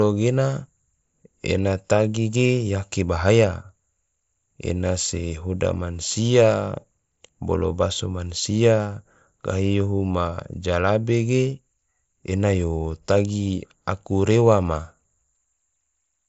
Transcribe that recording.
gena ena tagi ge yake bahaya, ena se hoda mansia bolo baso mansia gahi yohu ma jalabe ge, ena yo tagi aku rewa ma